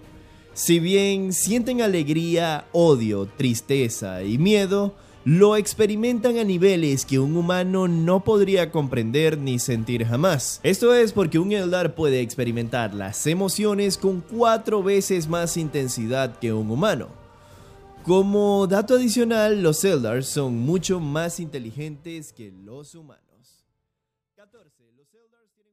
Si bien sienten alegría, odio, tristeza y miedo, lo experimentan a niveles que un humano no podría comprender ni sentir jamás. Esto es porque un Eldar puede experimentar las emociones con cuatro veces más intensidad que un humano. Como dato adicional, los Eldars son mucho más inteligentes que los humanos. 14. Los Eldars tienen